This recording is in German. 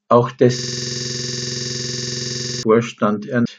Auch dessen Vorstand ernannt.